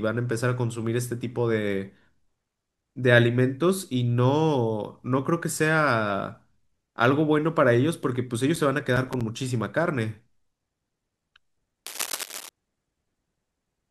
van a empezar a consumir este tipo de, de alimentos y no, no creo que sea algo bueno para ellos porque pues ellos se van a quedar con muchísima carne.